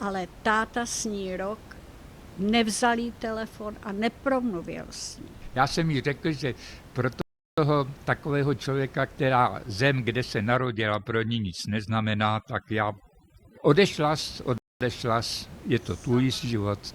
ale táta s ní rok nevzal jí telefon a nepromluvil s ní. Já jsem jí řekl, že pro toho takového člověka, která zem, kde se narodila, pro ní nic neznamená, tak já odešla, odešla, je to tvůj život,